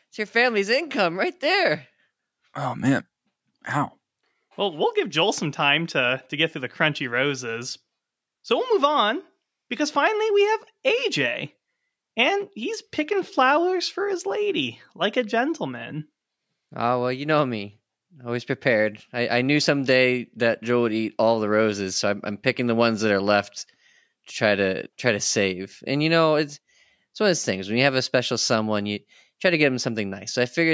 it's your family's income right there. Oh man. how Well, we'll give Joel some time to to get through the crunchy roses. So we'll move on because finally we have AJ. And he's picking flowers for his lady, like a gentleman. Oh, well, you know me. Always prepared. I, I knew someday that Joel would eat all the roses, so I'm, I'm picking the ones that are left to try to try to save. And you know, it's it's one of those things. When you have a special someone, you try to get him something nice. So I figured